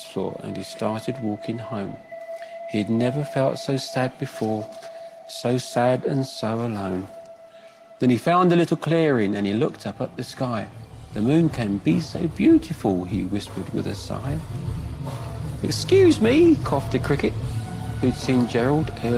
floor and he started walking home. He'd never felt so sad before so sad and so alone. Then he found a little clearing and he looked up at the sky. The moon can be so beautiful, he whispered with a sigh. Excuse me, coughed the cricket, who'd seen Gerald